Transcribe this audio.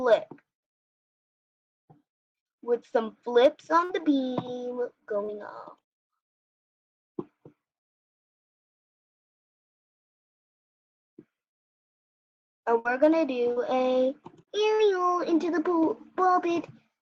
flip, with some flips on the beam going on. And uh, we're gonna do a aerial into the ball pit.